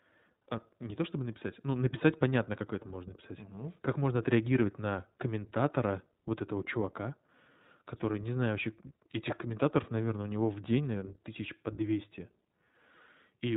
а, не то чтобы написать, ну, написать понятно, как это можно написать. Угу. Как можно отреагировать на комментатора, вот этого чувака, который, не знаю, вообще, этих комментаторов, наверное, у него в день, наверное, тысяч по 200. И